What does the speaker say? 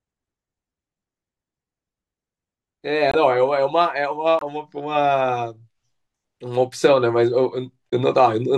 É, não, é uma, é uma, é uma, uma, uma, uma opção, né? Mas eu, eu, eu não, ah, eu